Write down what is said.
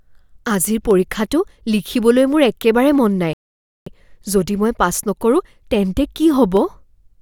আজিৰ পৰীক্ষাটো লিখিবলৈ মোৰ একেবাৰে মন নাই। যদি মই পাছ নকৰো তেন্তে কি হ'ব?